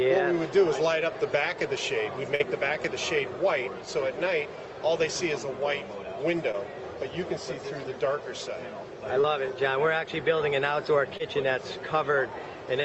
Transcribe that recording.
Yeah. What we would do is light up the back of the shade. We'd make the back of the shade white, so at night all they see is a white window, but you can see through the darker side. I love it, John. We're actually building an outdoor kitchen that's covered and